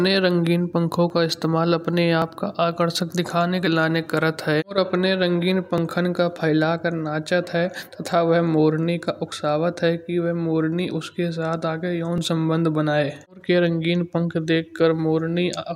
रंगीन पंखों का इस्तेमाल अपने आप का आकर्षण दिखाने के लाने करत है। और अपने रंगीन पंखों का फैलाकर नाचत है। तथा वह मोरनी का उकसावत है। कि वह मोरनी उसके साथ आगे यों संबंध बनाए। के रंगीन पंख देखाकर मोरनी